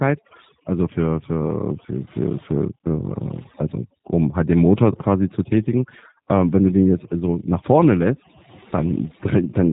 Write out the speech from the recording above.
also für, für, für, für, für, für, äh, also um halt den Motor quasi zu tätigen, ähm, wenn du den jetzt so nach vorne lässt, dann, dre- dann